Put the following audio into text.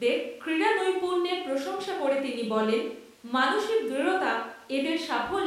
ক্রীড়া নৈপুণ্যের প্রশংসা করে তিনি বলেন, মানসিক দৃঢ়তা এঁদের সাফল্যের